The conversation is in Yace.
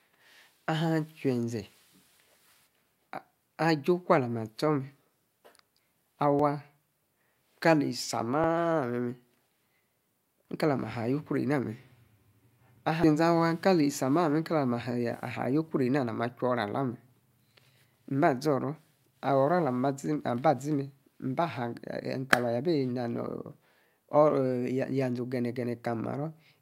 ahin achuenze, aji oku alami achoor me awa kaloor eitsaar nanyi me me inka li ami ayuu' kuro eina ha ma chuora alao me; maa zoro. oro alam ba zi me mmbala ami ka lor ya bi na noryanze ogene gene kali maro.